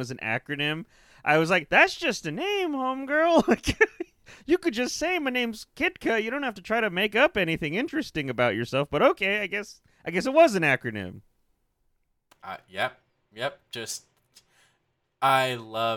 was an acronym, I was like, that's just a name, homegirl. you could just say my name's Kitka. You don't have to try to make up anything interesting about yourself. But okay, I guess I guess it was an acronym. Uh, yep, yep. Just I love